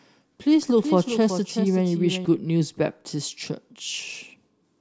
please look for Chasity when you reach Good News Baptist Church